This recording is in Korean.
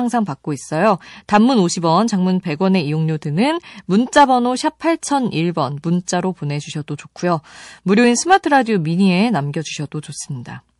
항상 받고 있어요. 단문 50원, 장문 100원의 이용료 드는 문자 번호 샵 8001번 문자로 보내주셔도 좋고요. 무료인 스마트 라디오 미니에 남겨주셔도 좋습니다.